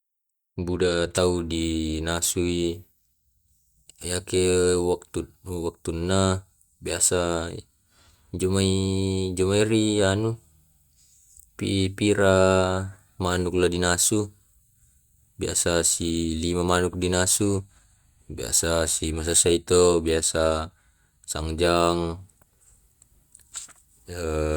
Buda tau dinasui yake wak-waktunna biasa jumai jumairi anu pi pira manuk la dinasu. Biasa si lima manuk dinasu, biasa si masa saito biasa sangjang